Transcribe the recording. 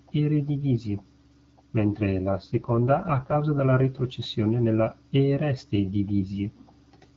Eredivisie, mentre la seconda a causa della retrocessione nella Eerste Divisie.